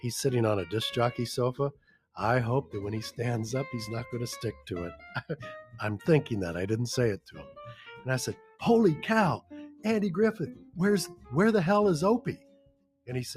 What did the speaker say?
he's sitting on a disc jockey sofa. I hope that when he stands up, he's not going to stick to it." I'm thinking that. I didn't say it to him. And I said, "Holy cow, Andy Griffith, where's where the hell is Opie?" And he said,